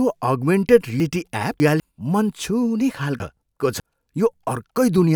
Augmented reality app मन छुने खालको छ। यो अर्कै